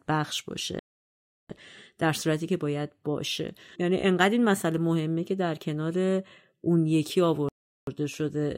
بخش باشه در صورتی که باید باشه یعنی انقدر این مسئله مهمه که در کنار اون یکی آورده شده